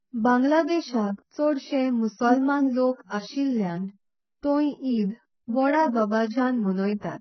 बांग्लादेशाक चौदशे मुसलमान लोक असिल्लेआं। थोई ईद व्होड्डा धोबाजियां मणोईतत